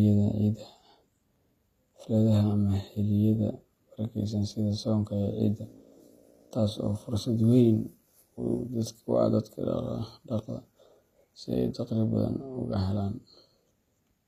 xilliyada ciidaha, xafladaha, ama xilliyada barakeysan sida soonka iyo ciida, taas oo fursad weyn u ah dadka dhaqda si ay dakhli badan